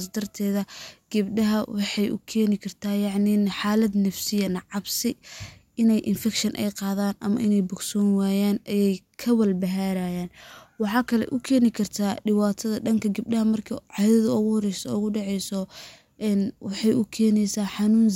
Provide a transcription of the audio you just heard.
darteeda gabdhaha waxey u keeni kartaa yacni in xaalad nafsiyyan iney infikshan ay qadaan ama inay bogsoon wayaan ay ka wal baharayaan. Waxa kale u keeni kartaa dhibatada dhanka gabdhaha marka cadada ugu horreyso ugu dhaceyso ,een waxey u keneysaa xanuun